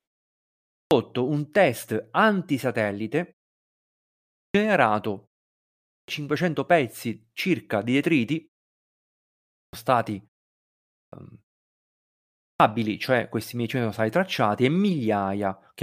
condotto un test antisatellite che generato 1.500 pezzi circa di detriti che stati, ehm, tracciabili, cioè questi 1.500 sono stati tracciati e migliaia che